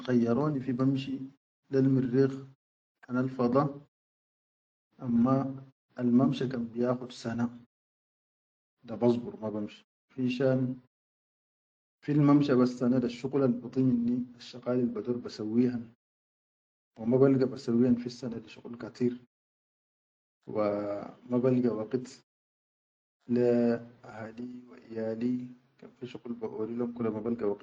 khayyaroni fi bamshi lel murriq hanal fada amma al mamsha kan biyakhud sana, da basbur ma banshi finshan fil mamsha bas sana shuqulal bidu minni asshaqalil bador ba sawwi han wa ma balga ba sawwi fissana shuqul katir wa ma balga waqit le ahali wa iyali kan fi shuqul baʼori lehum kula ma balga waqit